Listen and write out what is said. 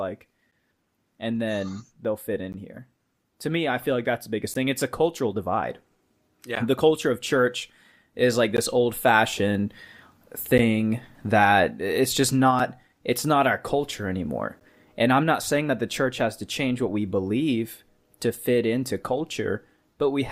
like. And then they'll fit in here. To me, I feel like that's the biggest thing. It's a cultural divide. Yeah. The culture of church is like this old fashioned thing that it's just not it's not our culture anymore. And I'm not saying that the church has to change what we believe to fit into culture, but we